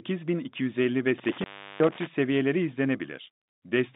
8250 ve seviyeleri izlenebilir.